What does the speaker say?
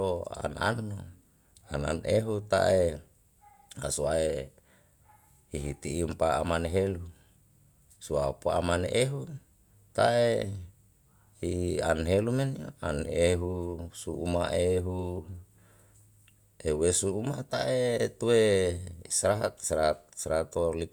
lo an an an an ehu tae aswae ihitimpa aman helu soa pa aman ehu tae i an helu na an ehu su'uma ehu eu esu ruma tae tue strahat strahat starahat to like